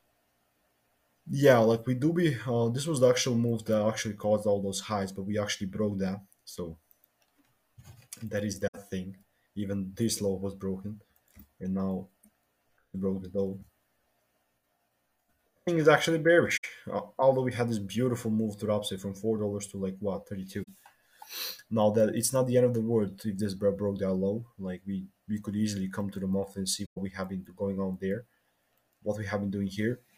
Yeah, like we do be, uh, this was the actual move that actually caused all those highs, but we actually broke that. So that is that thing. Even this low was broken and now we broke the low. Thing is actually bearish, uh, although we had this beautiful move to upside from four dollars to like what 32. Now that it's not the end of the world if this broke that low, like we we could easily come to the month and see what we have been going on there, what we have been doing here,